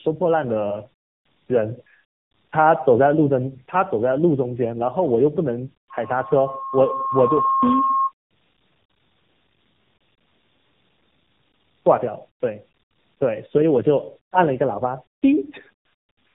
收破烂的人，他走在路中，他走在路中间，然后我又不能踩刹车，我我就滴挂掉了，对对，所以我就按了一个喇叭，滴，